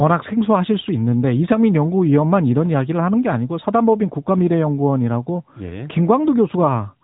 워낙 생소하실 수 있는데 이상민 연구위원만 이런 이야기를 하는 게 아니고 사단법 사법인 국가미래연구원이라고 예. 김광두 교수가